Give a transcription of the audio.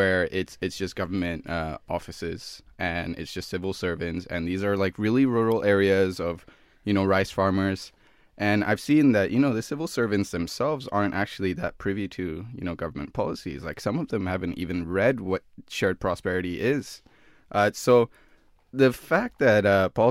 where it's it's just government uh, offices and it's just civil servants, and these are like really rural areas of you know, rice farmers. And I've seen that, you know, the civil servants themselves aren't actually that privy to, you know, government policies. Like some of them haven't even read what shared prosperity is. Uh, so the fact that uh,